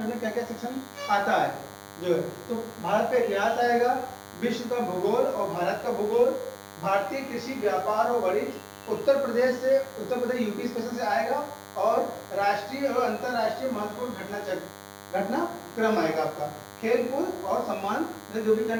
paper क्या क्या section आता है जो है तो भारत का इतिहास आएगा विश्व का भूगोल और भारत का भूगोल भारतीय कृषि व्यापार और वाणिज्य उत्तर प्रदेश से उत्तर प्रदेश यूपी स्पेशल से आएगा और राष्ट्रीय और अंतरराष्ट्रीय महत्वपूर्ण घटना चक्र घटना क्रम आएगा आपका खेल कूद और सम्मान मतलब जो भी करंट